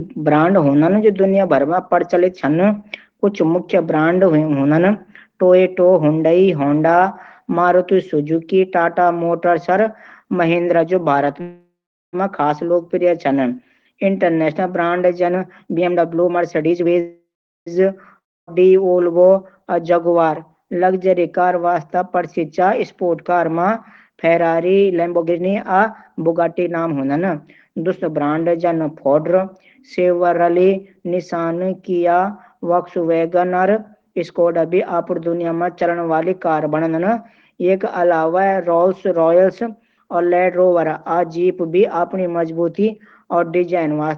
ब्रांड ह्वेन, जौं दुनिया भर मा प्रचलित च। कुछ मुख्य ब्रांड ह्वेन Toyota, Hyundai, Honda, Maruti Suzuki, Tata Motors, आ महिंद्रा, जौं भारत मा खास लोकप्रिय च। इंटरनेशनल ब्रांड जैंसे बीएमडब्ल्यू, मर्सिडीज-बेंज, ऑडी, वोल्वो, आ जगुआर लग्जरी कार वास्ता प्रसिद्ध च। स्पोर्ट्स कार मा फेरारी, लैम्बॉर्गिनी, आ बुगाटी के नाम प्रमुख ह्वेन। दूसर ब्रांड जैंसे Ford, Chevrolet, Nissan, Kia, Volkswagen, आ स्कोडा भी आपड़ दुनियाभर मा चलण वाली कार बणण। यक अलावा रोल्स-रॉयस, लैंड रोवर, आ जीप भी आपणी मजबूती और डिजाइन